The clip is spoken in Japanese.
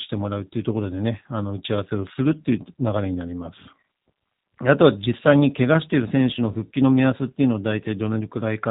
してもらうっていうところでね、あの、打ち合わせをするっていう流れになります。あとは実際に怪我している選手の復帰の目安っていうのを大体どのくらいか